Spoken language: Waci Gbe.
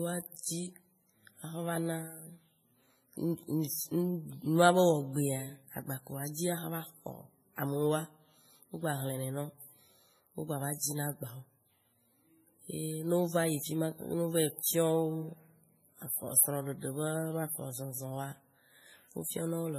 woadzi axɔ va na nua be wɔgbea, agba ke woadzi axɔ va xɔ amewoa, wo gba xle nɛ nawo, wo gbava dzina agbawo. Ye ne wo va yi fima ne wo va yi fiɔ̃ wo afɔ srɔ̃ɖeɖe be afɔ zɔzɔwoa, wofiɔ̃ nɔwo le